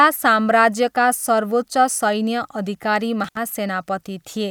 साम्राज्यका सर्वोच्च सैन्य अधिकारी महासेनापति थिए।